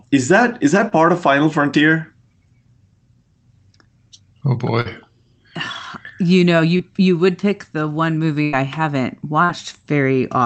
is that is that part of Final Frontier? Oh boy. You know, you you would pick the one movie I haven't watched very